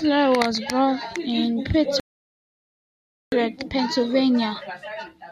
Colter was born in Pittsburgh, Pennsylvania.